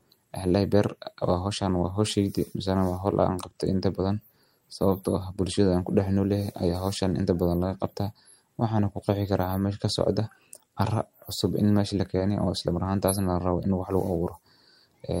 la ber. Waa hawshan waa hawsheytii masani waa hol aan qabta inta badan sababtoo ah bulshada aan ku dhex nolay ayaa hawshan inta badan laga qabtay. Waxaan u qeexi karaa meshan ka socda carra cusub in meeshi la keeniyo. Isla markaanta aad u raawo inuu wuxuu la awooray